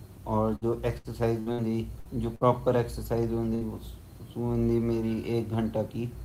ता कसरत कनए कन ची वन ता गढ़वाल मा काम करीते ही कसरत वे जांदी